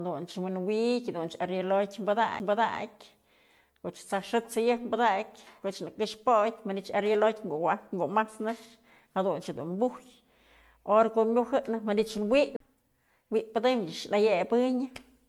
jadunch wi'inwityë, jadunch ariel jotyë padakyë, kot's t'saj xët's jayëp padakyë koch nuk këx podyë manytë ariel jotyë kuwat kumat'snax, jadunch jedun bujyë ora ko myujë'ënë manytë ëch wi'inë, wi'ipëdënyë manytë ayëbënyë